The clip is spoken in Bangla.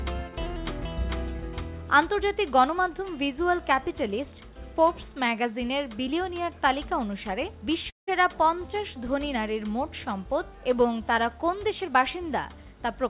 আন্তর্জাতিক গণমাধ্যম ভিজুয়াল ক্যাপিটালিস্ট ফোর্বস ম্যাগাজিনের বিলিয়নিয়ার তালিকা অনুসারে বিশ্বসেরা পঞ্চাশ ধনী নারীর মোট সম্পদ এবং তারা কোন দেশের বাসিন্দা তা